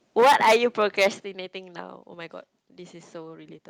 what are you procrastinating now oh-my-god this is so relatable